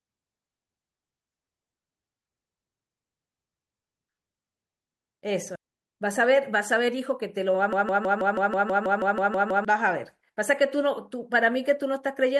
eso, Vas a ver, vas a ver, hijo, que te lo va a vas a ver. Pasa que tú no, tú, para mí que tú no estás creyendo